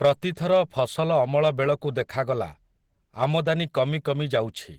ପ୍ରତିଥର ଫସଲ ଅମଳ ବେଳକୁ ଦେଖାଗଲା, ଆମଦାନୀ କମି କମି ଯାଉଛି ।